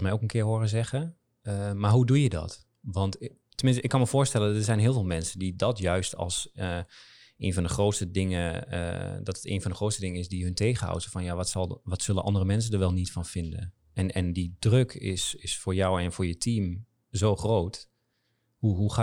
mij ook een keer horen zeggen. Eh, maar hoe doe je dat? Want tenminste, ik kan me voorstellen, er zijn heel veel mensen die dat juist als eh, een van de grootste dingen, eh, dat het een van de grootste dingen is die hun tegenhouden. Van ja, wat, zal, wat zullen andere mensen er wel niet van vinden? En, en die druk is, is voor jou en voor je team zo groot hoe, hoe ga